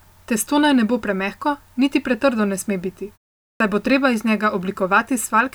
Testo naj ne bo premehko, niti pretrdo ne sme biti, saj bo treba iz njega oblikovati svaljke